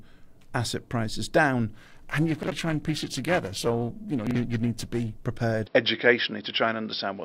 asset prices down, and you've got to try and piece it together. So you know you, you need to be prepared educationally to try and understand